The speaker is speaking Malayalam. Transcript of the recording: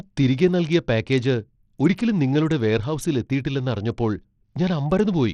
തിരികെ നൽകിയ പാക്കേജ് ഒരിക്കലും നിങ്ങളുടെ വെയർഹൗസിൽ എത്തിയിട്ടില്ലെന്ന് അറിഞ്ഞപ്പോൾ ഞാൻ അമ്പരന്നുപോയി.